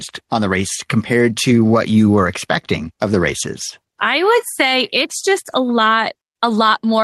on the race compared to what you were expecting of the races? I would say it's just a lot a lot more